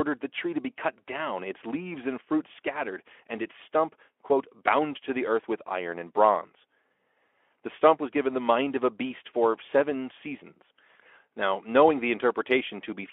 ordered the tree to be cut down, its leaves and fruit scattered, and its stump, quote, bound to the earth with iron and bronze. The stump was given the mind of a beast for seven seasons. Now, knowing the interpretation to be